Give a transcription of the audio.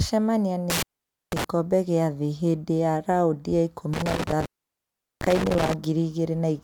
manacemania nĩ gĩkombe gĩa thĩ hĩndĩ ya raundi ya ikũmi ngiri igĩrĩ na